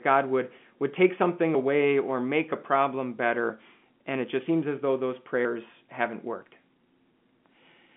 God would would take something away or make a problem better, and it just seems as though those prayers haven't worked.